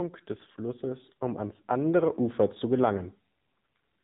des Flusses, um ans andere Ufer zu gelangen.